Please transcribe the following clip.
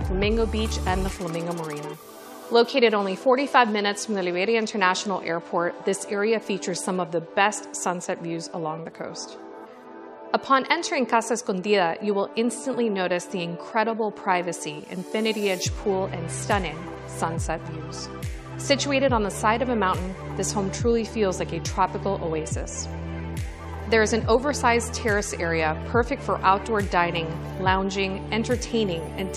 Flamingo Beach and the Flamingo Marina. Located only 45 minutes from the Liberia International Airport, this area features some of the best sunset views along the coast. Upon entering Casa Escondida, you will instantly notice the incredible privacy, infinity edge pool, and stunning sunset views. Situated on the side of a mountain, this home truly feels like a tropical oasis. There is an oversized terrace area perfect for outdoor dining, lounging, entertaining, and